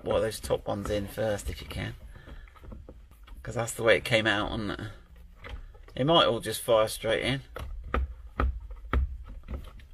one, those top ones in first if you can. Because that's the way it came out on it. It might all just fire straight in.